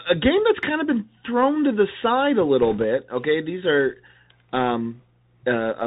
a game that's kind of been thrown to the side a little bit. Okay, these are um, uh, a